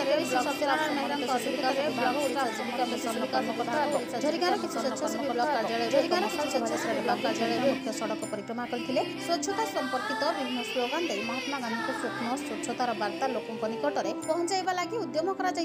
অধিকারী শ্রী সত্যনারায়ণ মেহরাঙ্ক অধ্যক্ষতার block staff সমন্বিত শিশু বিকাশ বিভাগ ওড়শা জীবিকা মিশনর কর্মকর্তা এবং ঝরিকার কিছু স্বেচ্ছাসেবী ব্লক কার্যালয়ের এক মশাল শোভাযাত্রার বাহি ঝরিকা মুখ্য সড়ক পরিক্রমা করে স্বচ্ছতা সম্পর্কিত বিভিন্ন স্লোগান দিয়ে মহাত্মা গান্ধী স্বপ্ন স্বচ্ছতার বার্তা লোক নিকটরে পৌঁছাইবা লাগি উদ্যম করা